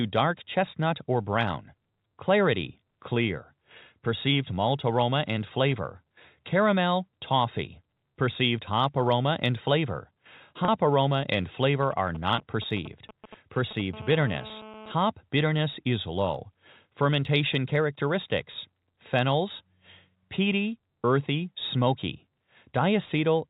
dark chestnut or brown. Clarity clear. Perceived malt aroma and flavor. Caramel, toffee. Perceived hop aroma and flavor. Hop aroma and flavor are not perceived. Perceived bitterness. Hop bitterness is low. Fermentation characteristics. Phenols. Peaty, earthy, smoky diacetyl